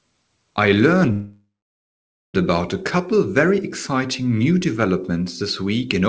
I learned about a couple very exciting new developments this week in open source speech recognition,